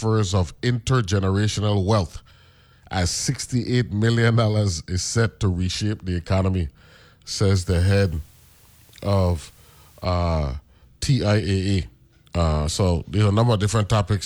of intergenerational wealth as $68 million is set to reshape the economy, says the head of uh, TIAA. Uh, so there's a number of different topics